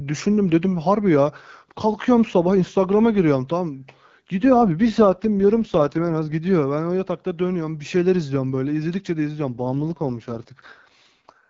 düşündüm dedim harbi ya. Kalkıyorum sabah Instagram'a giriyorum tamam. Gidiyor abi bir saatim yarım saatim en az gidiyor. Ben o yatakta dönüyorum bir şeyler izliyorum böyle. İzledikçe de izliyorum. Bağımlılık olmuş artık.